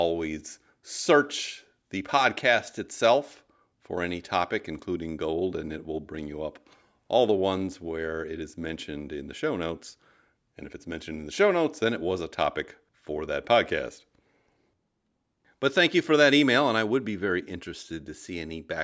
always search the podcast itself for any topic, including gold, and it will bring you up all the ones where it is mentioned in the show notes. And if it's mentioned in the show notes, then it was a topic for that podcast. But thank you for that email, and I would be very interested to see any back